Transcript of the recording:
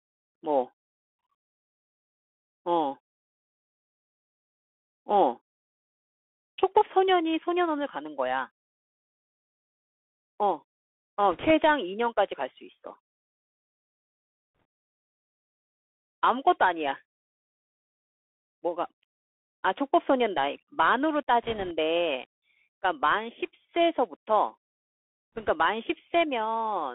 뭐, 어, 어, 촉법 소년이 소년원을 가는 거야. 어, 어, 최장 2년까지 갈 수 있어. 아무것도 아니야. 뭐가. 아, 촉법소년 나이. 만으로 따지는데, 그러니까 만 10세서부터, 그러니까 만 10세면,